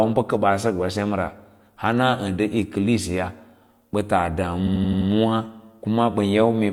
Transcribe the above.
ba kad baa sk ba semra hana ə nda ekklesiya-a taa damuwa kuma ban yau mee